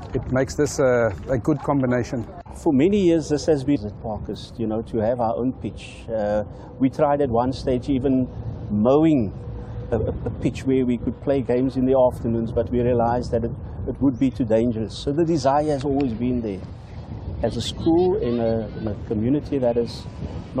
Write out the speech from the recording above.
It makes this a good combination. For many years this has been at Parkhurst, you know, to have our own pitch. Uh, we tried at one stage even mowing a, a, pitch where we could play games in the afternoons, but we realized that it, it would be too dangerous. So the desire has always been there. As a school in a, in a community that is